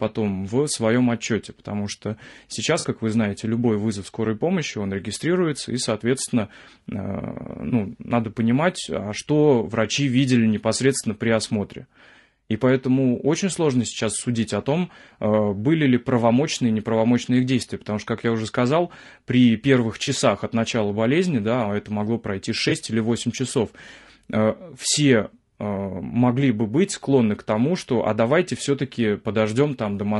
потом в своем отчете, потому что сейчас, как вы знаете, любой вызов скорой помощи, он регистрируется, и, соответственно, э, ну, надо понимать, а что врачи видели непосредственно при осмотре. И поэтому очень сложно сейчас судить о том, э, были ли правомочные и неправомочные их действия, потому что, как я уже сказал, при первых часах от начала болезни, да, это могло пройти 6 или 8 часов, э, все э, могли бы быть склонны к тому, что а давайте все-таки подождем там до